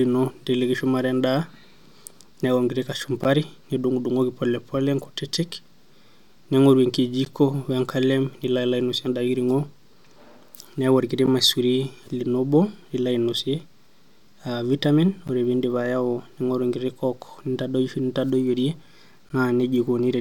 lino ninteleki shumata endaa niyau enkiti kashumbari nidung'udung'oki pole pole nkutitik ning'oru enkijiko wenkalem nilo alo ainosie enda kiring'o niyau orkiti maisuri lino obo lilo ainosie uh vitamin ore pindip ayau ning'oru enkiti coke nintadosh nintadoyiorie naa nejia eikoni